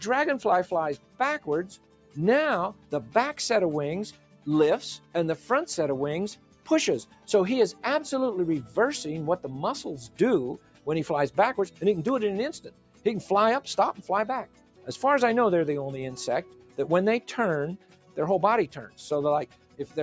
dragonfly flies backwards, now the back set of wings lifts and the front set of wings pushes. So he is absolutely reversing what the muscles do when he flies backwards, and he can do it in an instant. He can fly up, stop, and fly back. As far as I know, they're the only insect that when they turn, their whole body turns. So they're like, if they're